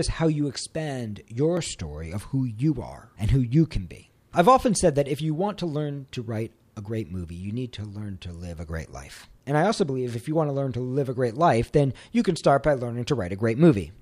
how you expand your story of who you are and who you can be. I've often said that if you want to learn to write a great movie, you need to learn to live a great life. And I also believe if you want to learn to live a great life, then you can start by learning to write a great movie.